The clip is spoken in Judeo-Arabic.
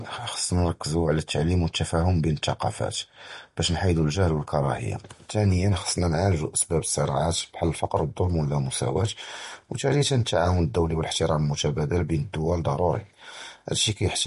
חַאס נְרַכִּזוּ עַל הַתַּלְמִיד וְהַתִּפְהּוּם בֵּין הַתַּסְּקּוּפָאט, בַּשּׁ נְחַיִּידוּ אֶת-הַגַּהַל וְהַקִּרַאה, תִּנִיָּאן חַאס נְעַלְּגוּ סִיבָּאב אֶל-סִרָאּעַאת בְּחָאל הַפֻּקְר וְהַזַּלְם וְאַל-לָא מֻסָאוַאת, וְתְּלִית חַאס הַתַּעְ'אוּן הַדּוּלִי וְהָאִחְתִרָאם הַמְּתְקַבֵּל בֵּין הַדּוֹלָה חַאצ'ִי, הַדָּא שִׁי כִּיַּתְחַתָּאג